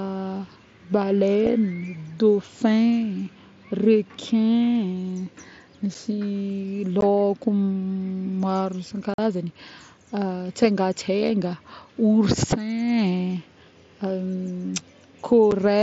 baleine, dauphin, requin, sy lôko maro isan-karazagny tsengatsenga, oursin.yy,